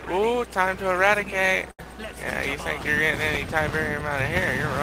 Ooh, time to eradicate. Yeah, you think you're getting any Tiberium out of here? You're